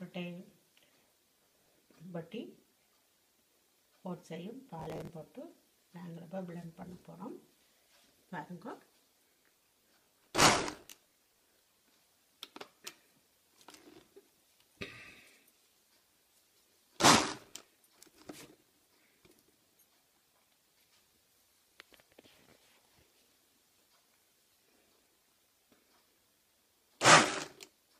பட்டி ஓட்ஸையும் பாலையும் போட்டு நாங்கள் போய் பிளெண்ட் பண்ண போகிறோம் பாருங்க